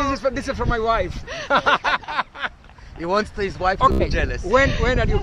this is for this is my wife. he wants his wife okay. to be jealous. When when are you